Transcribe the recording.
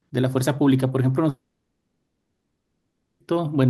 de la fuerza pública? Por ejemplo, ejército, bueno,